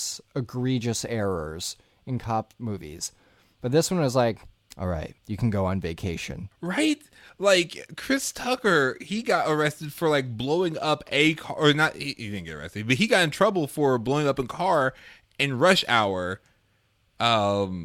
egregious errors in cop movies, but this one was like, all right, you can go on vacation. Right? Like Chris Tucker, he got arrested for like blowing up a car, or not, he, he didn't get arrested, but he got in trouble for blowing up a car in rush hour. Um,